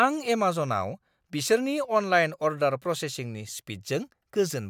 आं एमाजनआव बिसोरनि अनलाइन अर्डार प्रसेसिंनि स्पिडजों